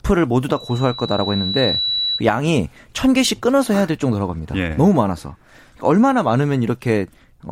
악플을 모두 다 고소할 거다라고 했는데 그 양이 천 개씩 끊어서 해야 될 정도라고 합니다. 예. 너무 많아서 얼마나 많으면 이렇게